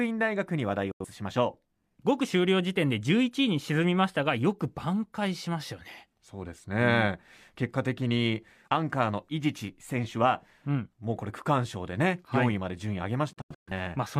院大学に話題しましょう。ごく終了時点で11位に沈みましたが、よく挽回しましたよね。そうですね、うん、結果的にアンカーの伊地知選手は、うん、もうこれ区間賞でね、4位まで順位上げましたもんね、まあ、そ